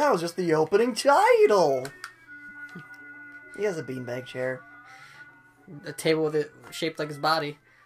That was just the opening title. He has a beanbag chair. A table with it shaped like his body.